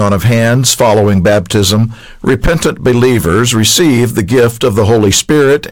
on of hands following baptism, repentant believers receive the gift of the Holy Spirit